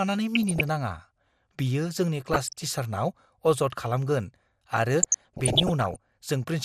लानानै मिनिनो नाङा। बियो जोंनि क्लास टीचारनाव अजद खालामगोन आरो बेनि उनाव जों